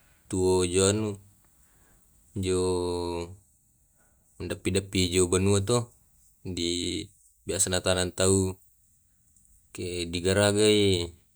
tuo diallijo pindappi jo banua to biasa ditaneng tau digaragai